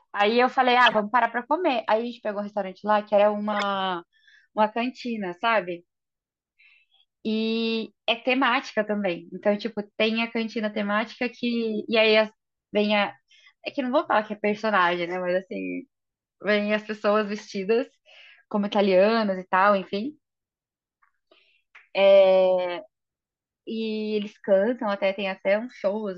Aí eu falei, ah, vamos parar pra comer. Aí a gente pegou um restaurante lá que era uma, uma cantina, sabe? E é temática também. Então, tipo, tem a cantina temática que. E aí as- vem a. É que não vou falar que é personagem, né? Mas assim, vem as pessoas vestidas como italianas e tal, enfim. É, e eles cantam, até tem até uns shows,